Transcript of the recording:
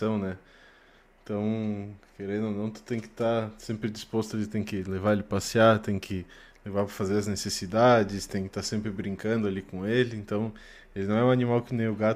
né? Então, querendo ou não, tu tem que estar sempre disposto, ele tem que levar ele passear, tem que levar para fazer as necessidades, tem que estar sempre brincando ali com ele. Então, ele não é um animal que nem o gato,